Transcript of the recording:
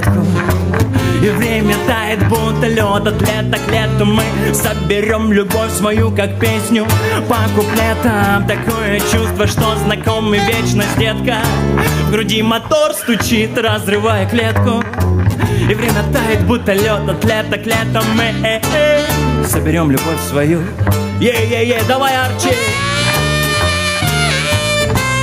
клетку и время тает, будто лед от лета к лету Мы соберем любовь свою, как песню по куплетам Такое чувство, что знакомый вечность, детка В груди мотор стучит, разрывая клетку И время тает, будто лед от лета к летам Мы э -э -э, соберем любовь свою Е-е-е, давай, Арчи!